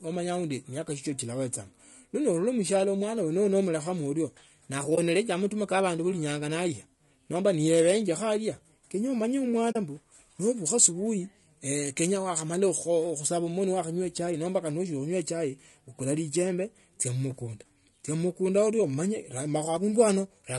umanye chimiaka chichwa chilawechanga onuru mushialo mwana mwene namulekha ario nakhonela maxima kabene mulinyanga nomba naebekho alya kenya umanye mwana mbu nobukha asubuhi kenya usage mmoni kabla ya khunywa chai nomba kata nosili khunywa chai bukula lijembe. Chia mmukunda chia mmukunda urio umanye ulimakho abundu ano